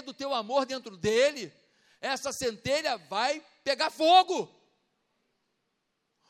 do teu amor dentro dele, essa centelha vai pegar fogo,